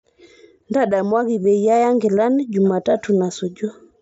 ntadamuaki peyie aya nkilani jumatatun nasuju